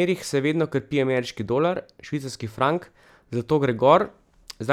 se vedno krepi ameriški dolar, švicarski frank, zlato gre gor,